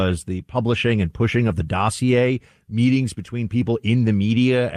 was the publishing and pushing of the dossier, meetings between people in the media